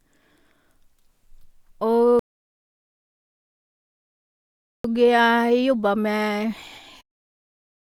Og jeg jobber med